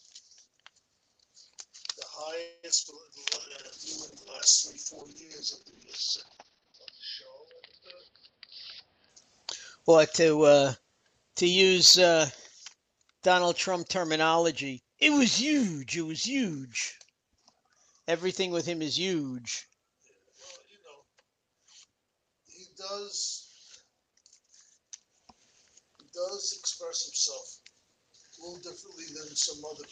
The highest uh, viewing in the last three, four years of the or uh, to uh, to use uh, Donald Trump terminology, it was huge. It was huge. Everything with him is huge. Yeah, well, you know, he does he does express himself a little differently than some other